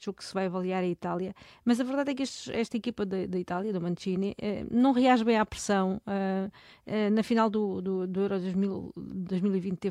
jogo que se vai avaliar a Itália. Mas a verdade é que este, esta equipa da Itália, do Mancini, eh, não reage bem à pressão. Eh, eh, na final do, do, do Euro 2000, 2020 teve